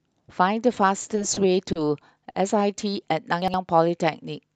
find the fastest way to S I T at Nanyang Polytechnic